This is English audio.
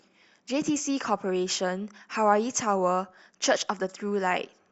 J T C Corporation Hawaii Tower Church of the True Light